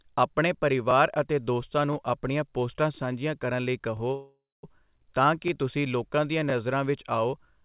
ਆਪਣੇ ਪਰਿਵਾਰ ਅਤੇ ਦੋਸਤਾਂ ਨੂੰ ਆਪਣੀਆਂ ਪੋਸਟਾਂ ਸਾਂਝੀਆਂ ਕਰਨ ਲਈ ਕਹੋ ਤਾਂ ਕਿ ਤੁਸੀਂ ਲੋਕਾਂ ਦੀਆਂ ਨਜ਼ਰਾਂ ਵਿੱਚ ਆਓ